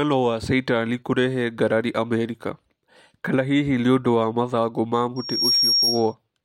wa caitani kurehe kũrehe ngarari Amerika. Kana hihi nĩ ũndũ wa mathangũ ma mũtĩ ũcio kũgũa.